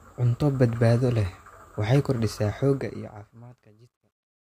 Cunto badbaado leh waxay kordhisaa xoogga iyo caafimaadka jidhka.